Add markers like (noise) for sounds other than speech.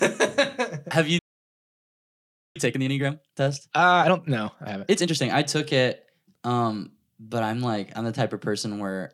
(laughs) Have you taken the Enneagram test? Uh, I don't know. I haven't. It's interesting. I took it, um, but I'm like I'm the type of person where